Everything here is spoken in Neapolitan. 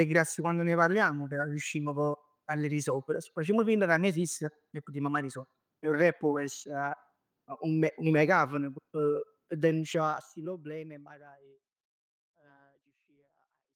quando ne parliamo ca riuscimm poj a l' 'e risolvere. Si facimm finta ca nun esisteno nun 'e putimm maje risolvere. È 'o rap 'o vers, un un megafono p' denuncià a sti problem e magari a riuscì a a